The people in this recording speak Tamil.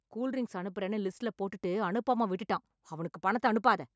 கூல் ட்ரிங்ஸ் அனுப்பறேன்னு லிஸ்ட்ல போட்டுட்டு, அனுப்பாம விட்டுட்டான்... அவனுக்கு பணத்த அனுப்பாத.